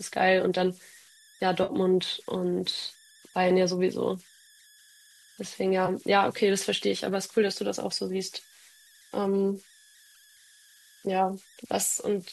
es geil. Und dann, ja, Dortmund und Bayern ja sowieso. Deswegen, ja, ja, okay, das verstehe ich. Aber es ist cool, dass du das auch so siehst. Ähm, ja, was und